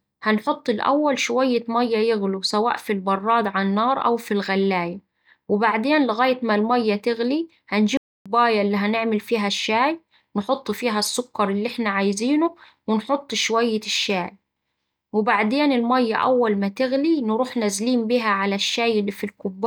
هنحط الأول شوية ميا يغلو سواء في البراد على النار أو في الغلاية، وبعدين لغاية ما الميا تغلي هنجيب كوباية اللي هنعمل فيها الشاي نحط فيها السكر اللي إحنا عايزينه ونحط شوية الشاي. وبعدين الميا أول ما تغلي نروح نازلين بيها على الشاي اللي في الكوباية